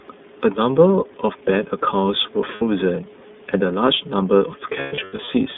a number of bank accounts were frozen and a large number of cash was seized